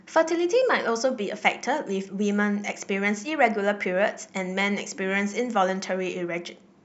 fertility may also be affected if women experience irregular periods and men experience involuntary